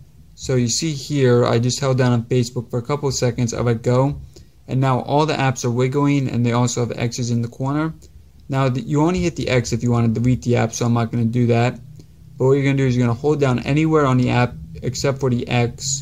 So you see here, I just held down on Facebook for a couple seconds, I let go. And now all the apps are wiggling and they also have X's in the corner. Now you only hit the X if you want to delete the app, so I'm not going to do that. But what you're going to do is you're going to hold down anywhere on the app except for the X.